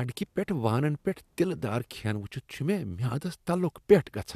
سڑکہ پیٹھ وانن پٮ۪ٹھ تیلہ دار کھٮ۪ن وٖچھتھ چھ مےٚ میٛادس تلٗک پٮ۪ٹھ گژھان۔